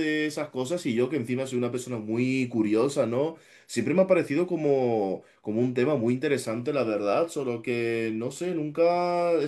de esas cosas y yo que encima soy una persona muy curiosa, ¿no? Siempre me ha parecido como, como un tema muy interesante, la verdad, solo que no sé, nunca es